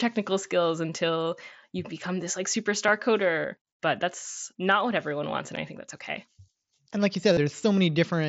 technical skills until you become this like superstar coder. But that's not what everyone wants. And I think that's okay. And like you said, there's so many different